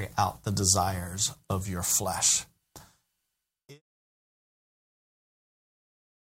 out the desires of your flesh. If you have zero hunger for the